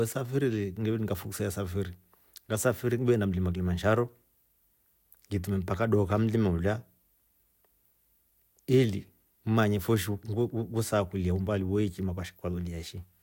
safiri le, nge ninga fursa ye safiri, ngasafiri ngenda mlima kilimanajaro ngi itime mpaka dooka ya mlima ulya ili mmanye fo shi wa- wasaakulia umbali wouki na ukalolya shi.